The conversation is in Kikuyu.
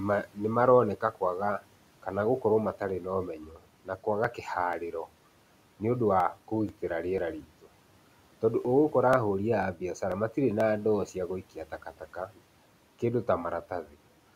nĩ maronekana kwaga kana gũkorwo matarĩ na ũmenyo na matarĩ na kwaga kĩharĩro nĩ ũndũ wa kũgitĩra rĩera ritũ, tondũ ũgũkora ahũri aya a biacara matirĩ na ndoo cia gũikia takataka kĩndũ ta maratathi,